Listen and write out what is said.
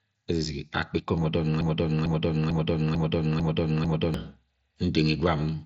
ezizigi, akpa ikongo odod nwe ndenyi gwaam